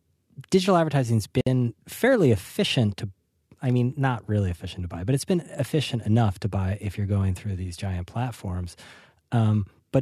digital advertising's been fairly efficient to I mean, not really efficient to buy, but it's been efficient enough to buy if you're going through these giant platforms. Um, but